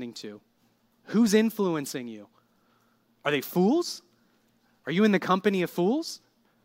to? Who's influencing you? Are they fools? Are you in the company of fools?